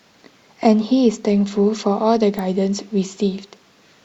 and he is thankful for all the guidance received